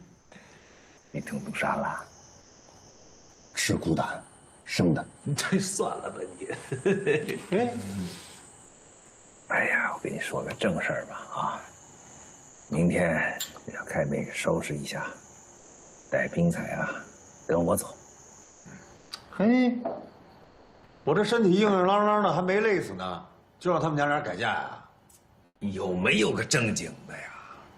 你听懂啥了？吃苦胆，生的，这算了吧你。哎，哎呀，我跟你说个正事儿吧啊。明天让开梅收拾一下，带冰彩啊，跟我走。嘿，我这身体硬硬朗朗的，还没累死呢，就让他们娘俩改嫁呀？有没有个正经的呀？